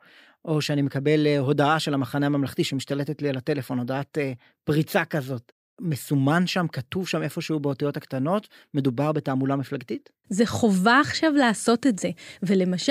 או שאני מקבל אה, הודעה של המחנה הממלכתי שמשתלטת לי על הטלפון, הודעת אה, פריצה כזאת. מסומן שם, כתוב שם איפשהו באותיות הקטנות, מדובר בתעמולה מפלגתית? זה חובה עכשיו לעשות את זה. ולמשל,